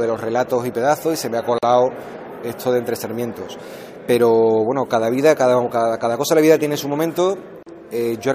de los relatos y pedazos y se me ha colado esto de entre Pero bueno, cada vida, cada, cada, cosa de la vida tiene su momento. Eh, yo